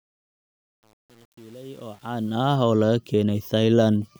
Thai waa saxan baasto la shiilay oo caan ah oo laga keenay Thailand.